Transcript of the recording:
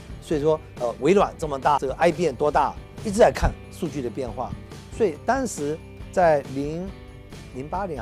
所以说，呃，微软这么大，这个 IBM 多大，一直在看数据的变化。所以当时在零零八年